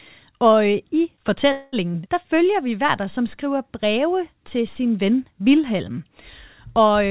og øh, i fortællingen, der følger vi der, som skriver breve til sin ven Vilhelm. Og,